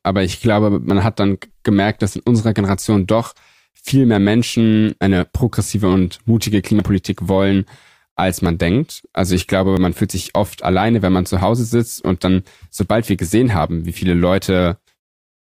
aber ich glaube, man hat dann gemerkt, dass in unserer Generation doch viel mehr Menschen eine progressive und mutige Klimapolitik wollen, als man denkt. Also ich glaube, man fühlt sich oft alleine, wenn man zu Hause sitzt und dann, sobald wir gesehen haben, wie viele Leute